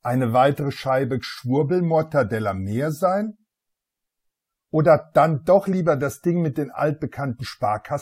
eine weitere Scheibe Schwurbelmortadella mehr sein? Oder dann doch lieber das Ding mit den altbekannten